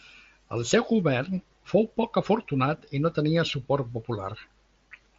El seu govern fou poc afortunat i no tenia suport popular.